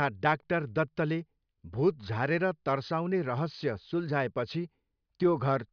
doctor दत्तले भुत झारेर तर्साउने रहस्य सुल्झाएपछि त्यो घर